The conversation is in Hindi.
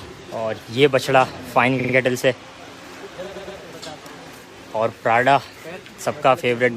और ये बछड़ा फाइन कैटल से और प्राडा सबका फेवरेट